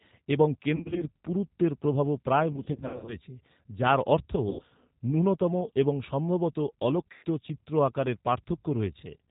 এবং কেন্দ্রের পুরুত্বের প্রভাবও প্রায় মুছে ফেলা হয়েছে, যার অর্থ ন্যূনতম এবং সম্ভবত অলক্ষিত চিত্র আকারের পার্থক্য রয়েছে।